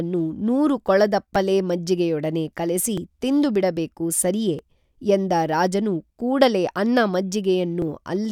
ನೂರು ಕೊಳದಪ್ಪಲೆ ಮಜ್ಜಿಗೆಯೊಡನೆ ಕಲೆಸಿ ತಿಂದುಬಿಡಬೇಕು ಸರಿಯೇ ಎಂದ ರಾಜನು ಕೂಡಲೇ ಅನ್ನ ಮಜ್ಜಿಗೆಯನ್ನು